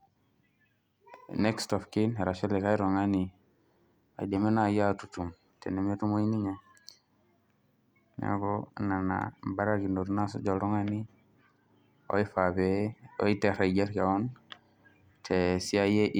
next of kin arashu likae tungani oidimi naii aatutum tenemetumoi nimye, naaku nena imbarakinot naasujaki oltungani oifaa pee pitó aigerr keon te siai e